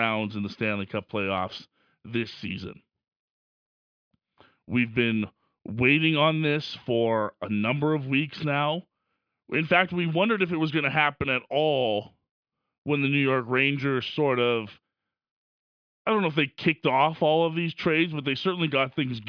rounds in the Stanley Cup playoffs this season. We've been waiting on this for a number of weeks now. In fact, we wondered if it was going to happen at all when the New York Rangers sort of I don't know if they kicked off all of these trades, but they certainly got things